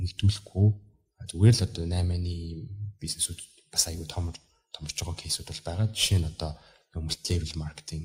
нэмэгдүүлэхгүй зүгээр л одоо 8-ны ийм бизнесүүд бас айгүй том томрж байгаа кейсүүд бол байгаа. Жишээ нь одоо multi level marketing